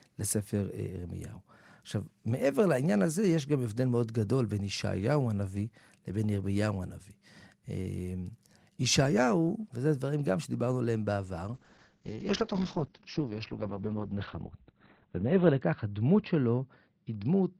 לספר אה, ירמיהו. עכשיו, מעבר לעניין הזה, יש גם הבדל מאוד גדול בין ישעיהו הנביא לבין ירמיהו הנביא. אמ, ישעיהו, וזה דברים גם שדיברנו עליהם בעבר, אה, יש לו תוכחות. שוב, יש לו גם הרבה מאוד נחמות. אבל מעבר לכך, הדמות שלו היא דמות